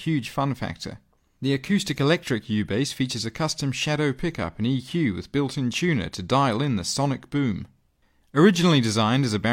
huge fun factor. The acoustic electric U bass features a custom shadow pickup and EQ with built in tuner to dial in the sonic boom. Originally designed as a